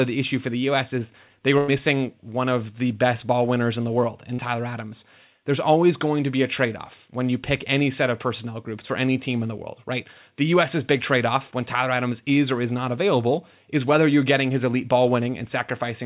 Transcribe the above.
of the issue for the U.S. is they were missing one of the best ball winners in the world in Tyler Adams. There's always going to be a trade off when you pick any set of personnel groups for any team in the world, right? The U.S.'s big trade off when Tyler Adams is or is not available is whether you're getting his elite ball winning and sacrificing